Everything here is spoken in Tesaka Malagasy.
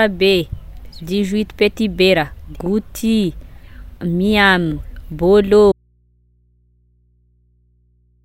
be, dix huit petibera, gouty, miam,